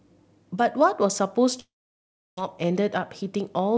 but what was supposed mob ended up hitting all